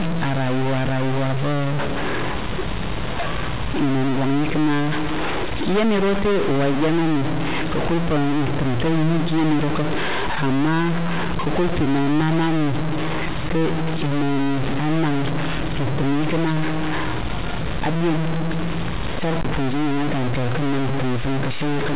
a ruyuwa" rayuwa" va̱ inan gwang yi ka na a. Iya̱m iro te uwa i ɗyang á mi ka̱kul pa̱ n təm te n nyi i ga iya̱m iro ka̱t. Amma" ka̱kul pa̱ inan na na á mi te inan a nak n təm yi ka̱ na a byen. Nchal pa̱ uponzhi ian a ga n mpyal ka̱ nak ntəm zəng ka̱ ashi yi ka